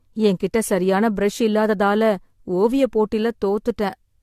என் கிட்ட சரியான ப்ரஷ் இல்லாததால ஓவியப் போட்டில தோத்துட்டேன்.